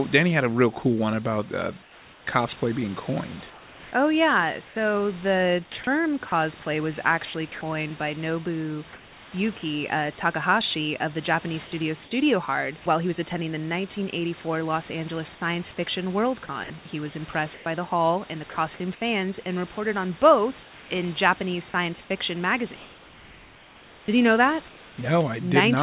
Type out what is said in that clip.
Dani had a real cool one about uh, cosplay being coined. Oh, yeah. So the term cosplay was actually coined by Nobu Yuki uh, Takahashi of the Japanese studio Studio Hard while he was attending the 1984 Los Angeles Science Fiction Worldcon. He was impressed by the hall and the costume fans and reported on both in Japanese science fiction magazines. Did you know that? No, I did